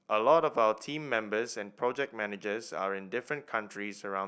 a lot of our team members and project managers are in different countries around